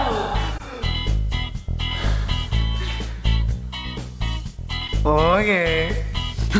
Okay. Oh,